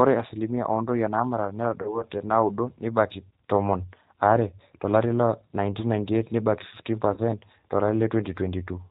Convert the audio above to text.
ore asilimia oo ntoyie naamuratitae netadowuo te naaudo nebaiki tomon aare tolari le 1998 nebaiki 15% tolari le 2022